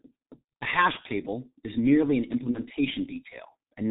A hash table is merely an implementation detail and